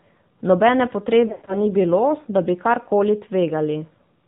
Nobene potrebe pa ni bilo, da bi kar koli tvegali.